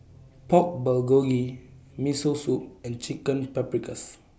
Pork Bulgogi Miso Soup and Chicken Paprikas